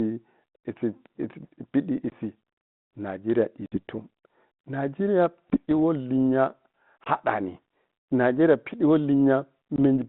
isi nigeria ɓiti tom nigeria piɓɓi woh linya hadami nigeria piɓɓi woh linya mengi